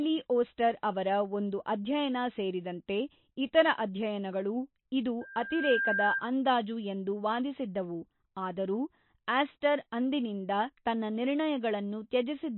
Oster ಅವರ ಒಂದು ಅಧ್ಯಯನ ಸೇರಿದಂತೆ ಇತರ ಅಧ್ಯಯನಗಳು ಇದು ಅತಿರೇಕದ ಅಂದಾಜು ಎಂದು ವಾದಿಸಿದ್ದವು, ಆದರೂ ಆಸ್ಟರ್ ಅಂದಿನಿಂದ ತನ್ನ ನಿರ್ಣಯಗಳನ್ನು ತ್ಯಜಿಸಿದ್ದಾರೆ.